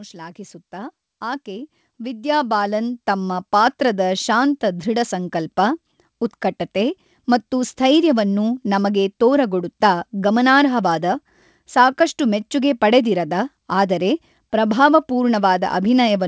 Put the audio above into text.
ಶ್ಲಾಘಿಸುತ್ತಾ, ಆಕೆ, ವಿದ್ಯಾ ಬಾಲನ್ ತಮ್ಮ ಪಾತ್ರದ ಶಾಂತ ದೃಢಸಂಕಲ್ಪ, ಉತ್ಕಟತೆ ಮತ್ತು ಸ್ಥೈರ್ಯವನ್ನು ನಮಗೆ ತೋರಗೊಡುತ್ತಾ ಗಮನಾರ್ಹವಾದ, ಸಾಕಷ್ಟು ಮೆಚ್ಚುಗೆ ಪಡೆದಿರದ, ಆದರೆ, ಪ್ರಭಾವಪೂರ್ಣವಾದ ಅಭಿನಯವನ್ನು